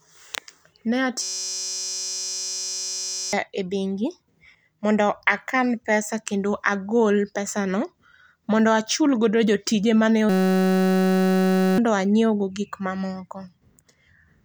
Ne atiyo e bengi mondo akan pesa kendo agol pesa no ,mondo achul go jotije ma ne mondo ang'iew go gik ma moko